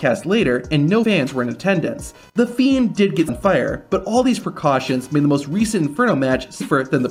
later, and no fans were in attendance. The Fiend did get on fire, but all these precautions made the most recent Inferno match safer than the